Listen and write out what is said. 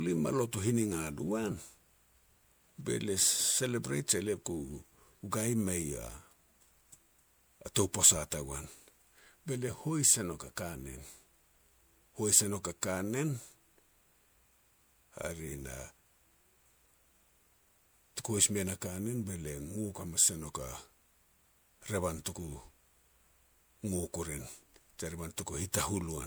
tolim malot hiningal u wan be lia celebrate, je lia ku gai mei a tou posa tagoan, be lia hois e nouk a kanen. Hois e nouk a kanen hare na tuku hois mean a kanen, be lia ngok hamas e nouk a revan tuku ngok o ren je revan tuku nitahul uan